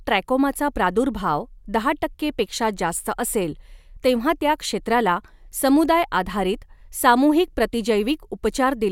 ट्रॅकोमाचा प्रादुर्भाव दहा टक्के पेक्षा जास्त असेल, तेव्हा त्या क्षेत्राला समुदाय आधारित, सामुहिक प्रतिजैविक उपचार